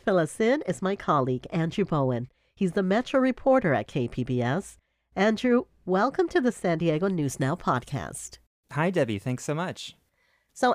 fill us in is my colleague, Andrew Bowen. He's the Metro reporter at KPBS. Andrew, welcome to the San Diego News Now podcast. Hi, Debbie. Thanks so much. So,